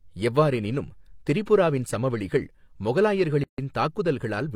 எவ்வாறெனினும், திரிபுராவின் சமவெளிகள் மொகலாயர்களின் தாக்குதல்களால்